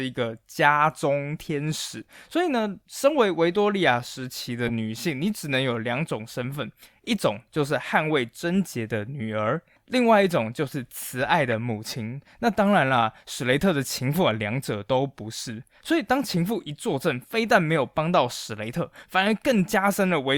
一个家中天使。所以呢，身为维多利亚时期的女性，你只能有两种身份：一种就是捍卫贞洁的女儿。另外一种就是慈爱的母亲，那当然啦，史雷特的情妇啊，两者都不是。所以当情妇一作证，非但没有帮到史雷特，反而更加深了维